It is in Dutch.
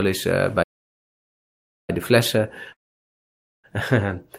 eens eh, bij de flessen,